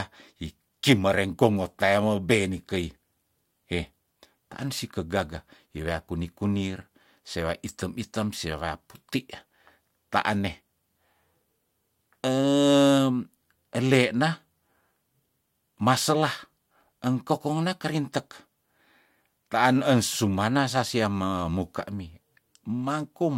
ikimereng kongo teamo beni keih heh taan si kegagah iweaku niku nir sewa item- item sewa puti taan neh emm elena maselah engkokong na keringtek taan ensumana sasia me muka mi mangku-